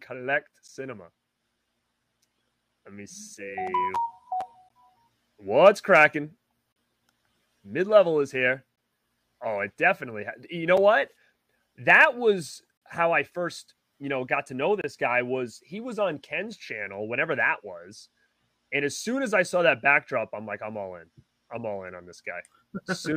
collect cinema. Let me save. What's cracking? Mid level is here. Oh, it definitely. Ha- you know what? That was how I first, you know, got to know this guy. Was he was on Ken's channel, whenever that was, and as soon as I saw that backdrop, I'm like, I'm all in. I'm all in on this guy. As soon